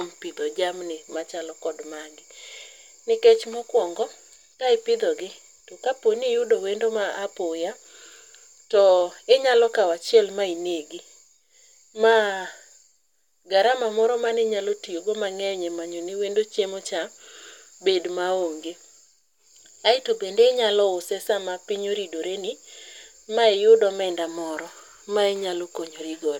pidho jamni machalo kod magi. Nikech mokwongo ka ipidhogi to kapo ni iyudo wendo ma apoya, to inyalo kawo achiel ma inegi ma gharama moro maninyalo tiyogo mang'eny e manyo ne wendo chiemocha bed maonge. Aeto bende inyalo use sama piny oridore ni ma iyud omenda moro ma inyalo konyori godo.